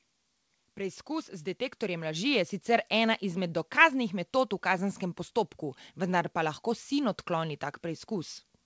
Preizkus z detektorjem laži je sicer ena izmed dokaznih metod v kazenskem postopku, vendar pa lahko sin odkloni tak preizkus.